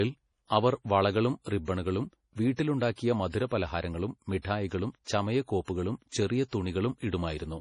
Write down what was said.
അവർ വളകളും റിബ്ബണുകളും, വീട്ടിലുണ്ടാക്കിയ മധുരപലഹാരങ്ങളും മിഠായികളും ചമയക്കോപ്പുകളും ചെറിയ തുണികളും ഇടുമായിരുന്നു.